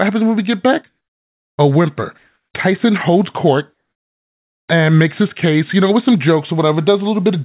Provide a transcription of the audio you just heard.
happens when we get back? A whimper. Tyson holds court and makes his case, you know, with some jokes or whatever, does a little bit of